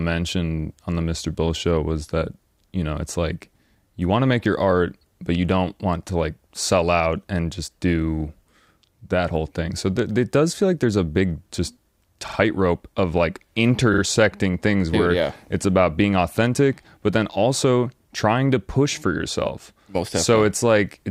mentioned on the Mr. Bill show was that, you know, it's like you want to make your art, but you don't want to like sell out and just do that whole thing. So th- it does feel like there's a big just tightrope of like intersecting things where yeah. it's about being authentic, but then also trying to push for yourself. Most definitely. So it's like